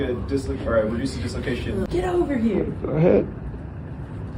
a disloc or I reduced the dislocation. Get over here. Go ahead.